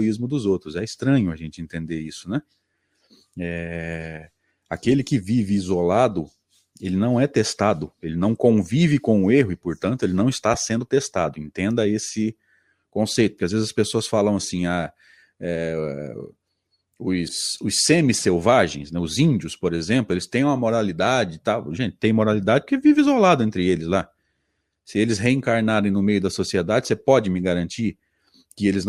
egoísmo dos outros. É estranho a gente entender isso, né? É... Aquele que vive isolado, ele não é testado, ele não convive com o erro e, portanto, ele não está sendo testado. Entenda esse conceito, porque às vezes as pessoas falam assim, ah, é, os, os semi-selvagens, né, os índios, por exemplo, eles têm uma moralidade e tá? tal. Gente, tem moralidade porque vive isolado entre eles lá se eles reencarnarem no meio da sociedade, você pode me garantir que eles